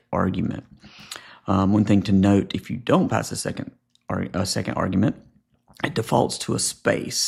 argument. Um, one thing to note if you don't pass a second, or a second argument, it defaults to a space.